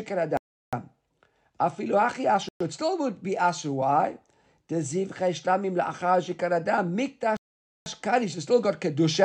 shikar adam. Afilu achi asur. It still would be asur. Why? The zibcheshtami leachar shikar adam mikdash kadosh. It still got kedusha.